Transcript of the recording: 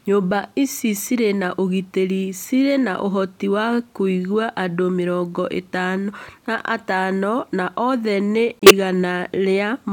Nyũmba icio cirĩ na ũgitĩri cirĩ na ũhoti wa kũiga andũ mĩrongo ĩtano na atano na othe nĩ igana rĩa